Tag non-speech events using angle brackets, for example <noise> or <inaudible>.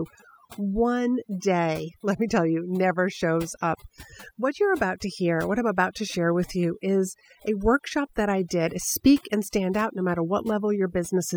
One day, <laughs> let me tell you, never shows up. What you're about to hear, what I'm about to share with you, is a workshop that I did Speak and Stand Out, no matter what level your business